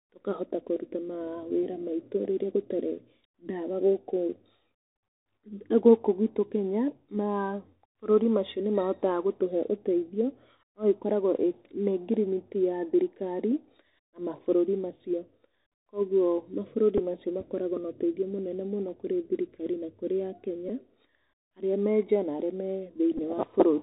tũkahota kũruta mawĩra maitũ rĩrĩa gũtarĩ ndawa gũkũ na gũkũ gwitũ Kenya. Na mabũrũri macio nĩ mahotaga gũtũhe ũteithio no ĩkoragwo nĩ ngirimiti ya thirikari na mabũrũri macio. Koguo, mabũruri macio makoragwo na ũteithio mũnene mũno kũrĩ thirikari na kũrĩ aKenya arĩa me nja na arĩa me thĩinĩ wa bũrũri.